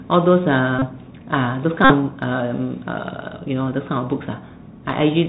all those uh uh those kind um uh you know those kind of books lah I